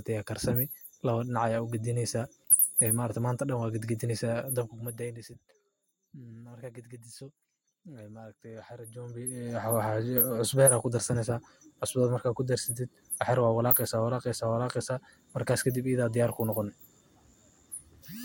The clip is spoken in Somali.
aya karsami waxyar cusba aya kudareysa marka kadib iyada aya diyar kunoqoneysa.